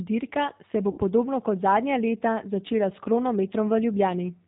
Dirka se bo podobno kot zadnja leta začela s kronometrom v Ljubljani.